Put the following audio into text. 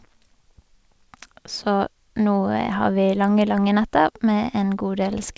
Så nå har vi lange, lange netter med en god del